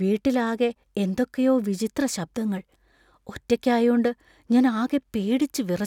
വീട്ടിലാകെ എന്തൊക്കെയോ വിചിത്ര ശബ്ദങ്ങൾ. ഒറ്റയ്ക്കായോണ്ട് ഞാന്‍ ആകെ പേടിച്ച്